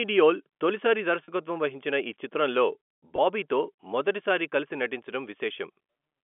డియోల్ తొలిసారి దర్శకత్వం వహించిన ఈ చిత్రంలో బాబీతో మొదటి సారి కలిసి నటించడం విశేషం.